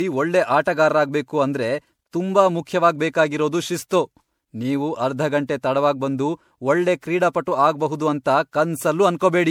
ಒಳ್ಳೆ ಆಟಗಾರ್ರಾಗ್ಬೇಕು ಅಂದ್ರೆ ತುಂಬಾ ಮುಖ್ಯವಾಗ್ ಬೇಕಾಗಿರೋದು ಶಿಸ್ತು. ನೀವು ಅರ್ಧ ಗಂಟೆ ತಡವಾಗ್ ಬಂದು ಒಳ್ಳೆ ಕ್ರೀಡಾಪಟು ಆಗ್ಬಹುದು ಅಂತ ಕನ್ಸಲ್ಲೂ ಅನ್ಕೋಬೇಡಿ.